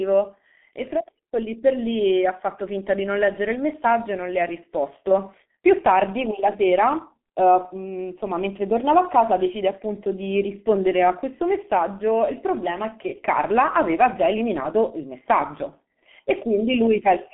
E Francesco lì per lì ha fatto finta di non leggere il messaggio e non le ha risposto. Più tardi, quella sera eh, mh, insomma, mentre tornava a casa decide appunto di rispondere a questo messaggio. Il problema è che Carla aveva già eliminato il messaggio e quindi lui fa il